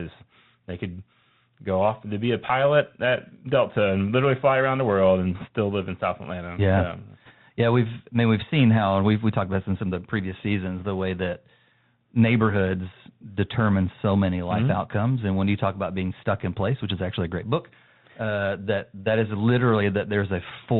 they could go off to be a pilot at Delta and literally fly around the world and still live in South Atlanta. Yeah. Um, yeah, we've I mean we've seen how and we've we talked about this in some of the previous seasons the way that neighborhoods determine so many life mm-hmm. outcomes. And when you talk about being stuck in place, which is actually a great book, uh, that that is literally that there's a force